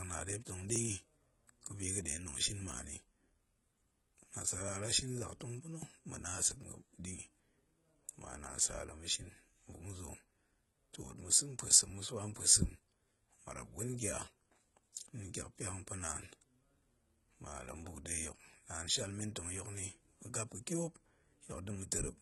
na, ɗe muop ga̱shin yi, ga̱bi ga̱ɗe na̱ tong shin mma yi, nasara la shin zak tong pa̱na̱, ma̱na a sek muop ɗi, kuma naan sa la ma̱shi buk nzoom twoot ma̱sa̱ mpue sem ma̱swa mpue sem ma̱ marrap gwen gya nin tyak pya ma̱pa̱ naan, kuma la ma buk de yok, naan shal men tong yok nni ma̱gap ga̱tyop, yok da̱ ma̱ terrep